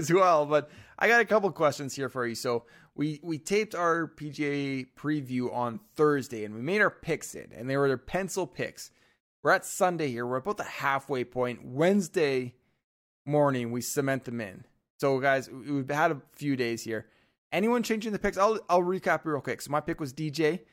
as well. But I got a couple questions here for you. So we we taped our PGA preview on Thursday, and we made our picks in, and they were their pencil picks. We're at Sunday here. We're about the halfway point. Wednesday morning, we cement them in. So guys, we've had a few days here. Anyone changing the picks? I'll I'll recap real quick. So my pick was DJ,